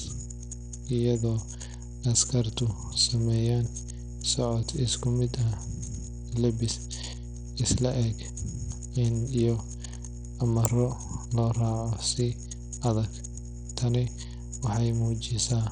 iyadoo askartu sameynayaan socod isku mid ah, lebbis is le’eg, iyo amarro loo raaco si adag. Tani waxay muujisaa